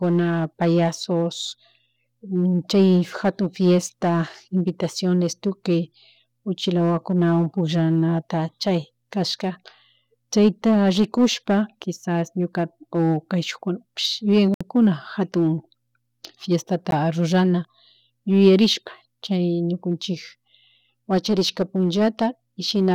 payasos, chay jatun fiesta invitaciones, tukuy uchila wawakunawan pukllanata chay kashka, chayta richushpa kishas ñuka o kayshukunapis yuyanmunkunajatun fiestata rurana, yuyarishpa chay ñukunchik wacharishka punllata y